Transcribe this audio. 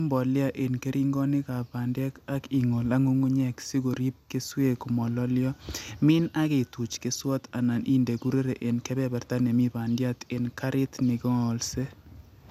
mbolea en keringonikab bandek ak ing'ol ak ng'ung'unyek si koriip kesweek komalalyo. Miin ak ituch keswoot anan Inde kurere en kebeberta nemi bandiat en karit negoolse